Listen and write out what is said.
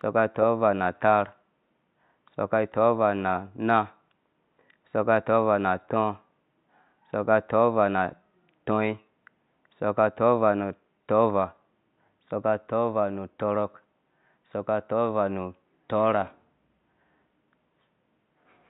sɔka tɔvaa na anaa, sɔka tɔvaa na atɔ, ɔ̃sɔka tɔvaa na tɔnyin, sɔka tɔvaa nu tɔvaa, sɔkaa tɔvaa nu tɔrɔk, sɔka tɔvaa nu tɔrha.